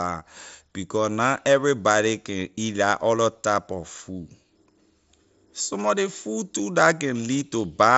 bad becor na everybody can eat that other type of food some of ley food too la can lead to bad